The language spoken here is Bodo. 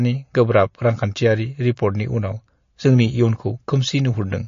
गोब्राब रांखान्थियारि रिपर्टनि उनाव जोंनि इयुनखौ खोमसि नुहरदों।